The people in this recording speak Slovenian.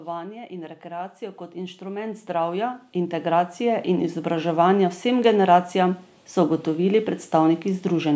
udejstvovanje in rekreacijo kot instrument zdravja, integracije in izobraževanja vsem generacijam, so ugotovili predstavniki združenja.